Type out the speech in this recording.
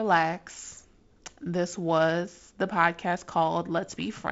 relax. This was the podcast called Let's Be